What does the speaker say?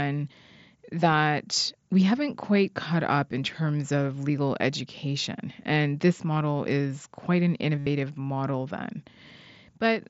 then that we haven't quite caught up in terms of legal education. And this model is quite an innovative model, then. But